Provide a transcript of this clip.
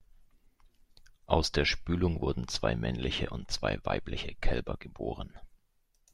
Aus der Spülung wurden zwei männliche und zwei weibliche Kälber geboren.